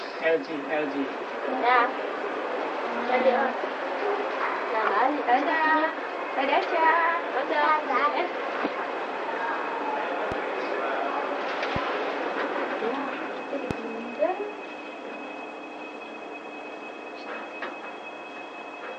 LG, LG. Ya. Ada. Nama Ali. Ada. Ada aja. Ada. Ada.